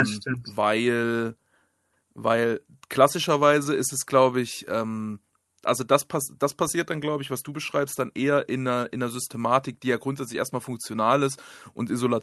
ähm, stimmt. Weil, weil klassischerweise ist es, glaube ich, ähm, also das, pass das passiert dann, glaube ich, was du beschreibst, dann eher in einer, in einer Systematik, die ja grundsätzlich erstmal funktional ist und Isolation